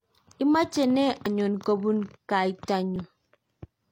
imeche ne anyon kobunu kaita nyu